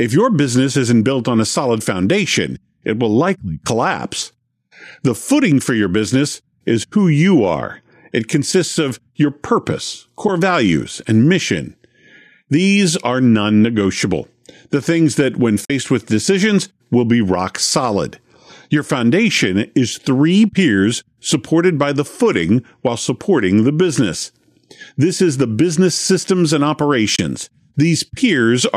If your business isn't built on a solid foundation, it will likely collapse. The footing for your business is who you are. It consists of your purpose, core values, and mission. These are non negotiable, the things that, when faced with decisions, will be rock solid. Your foundation is three piers supported by the footing while supporting the business. This is the business systems and operations. These piers